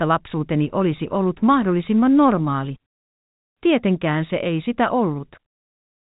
lapsuuteni olisi ollut mahdollisimman normaali. Tietenkään se ei sitä ollut.